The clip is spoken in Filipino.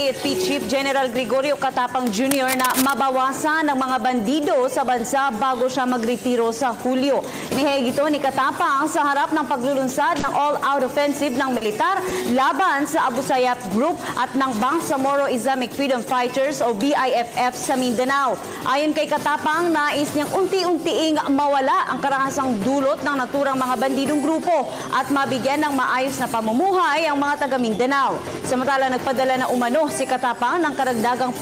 AFP Chief General Gregorio Katapang Jr. na mabawasan ang mga bandido sa bansa bago siya magretiro sa Hulyo. Inihayag ito ni Catapang sa harap ng paglulunsad ng all-out offensive ng militar laban sa Abu Sayyaf Group at ng Bangsamoro Islamic Freedom Fighters o BIFF sa Mindanao. Ayon kay Katapang, nais niyang unti-untiing mawala ang karahasang dulot ng naturang mga bandidong grupo at mabigyan ng maayos na pamumuhay ang mga taga Mindanao. Samantala nagpadala na umano si Katapang ng karagdagang